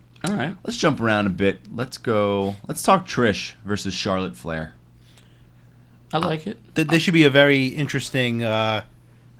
All right. Let's jump around a bit. Let's go. Let's talk Trish versus Charlotte Flair. I like it. Th- this should be a very interesting uh,